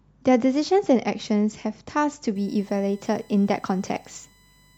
their decisions and actions have thus to be evaluated in that context